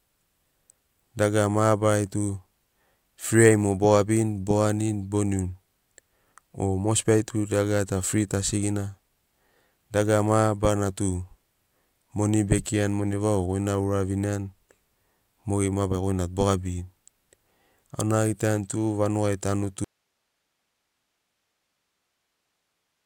dagara marabarari tu fri ai mogo bogabirini, boganini boniuni o mosibi ai tu dagara ta fri ai tu asigina dagara mabarana tu moni be kirani monai vau goi na ouraviniani mogeri mabarari goi na tu bogabirini